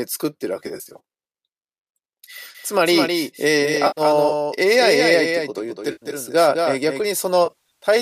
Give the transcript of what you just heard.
ー、作ってるわけですよ。つまり、えー、あの、AI、AI っていうことを言ってですが、えー、逆にその、対